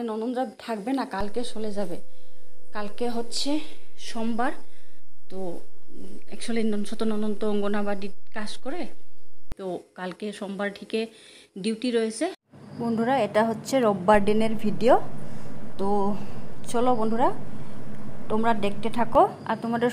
ননন্দরা থাকবে না কালকে চলে যাবে কালকে হচ্ছে সোমবার তো অ্যাকচুয়ালি শত ননন্ত তো কাজ করে তো কালকে সোমবার ঠিকে ডিউটি রয়েছে বন্ধুরা এটা হচ্ছে রোববার দিনের ভিডিও তো চলো বন্ধুরা তোমরা দেখতে থাকো আর তোমাদের